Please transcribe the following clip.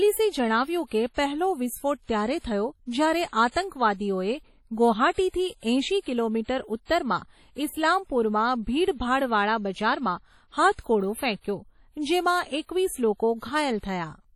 પોલીસે જણાવ્યુંં કે પહેલો વિસ્ફોટ ત્યારે થયો જ્યારે આતંકવાદીઓએ ગૌહાટીથી એંશી કિલોમીટર ઉત્તરમાં ઈસ્લામપુરમાં ભીડભાડવાળા બજારમાં હાથગોળો ફેંક્યો, જેમાં એકવીસ લોકો ઘાયલ થયા.